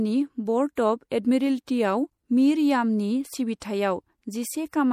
board of एडमिरल्तिआव मिर यामनि सिबिथाइयाव जिसे